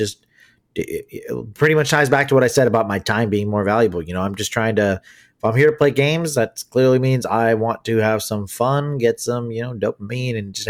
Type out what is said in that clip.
just it, it pretty much ties back to what i said about my time being more valuable you know i'm just trying to if i'm here to play games that clearly means i want to have some fun get some you know dopamine and just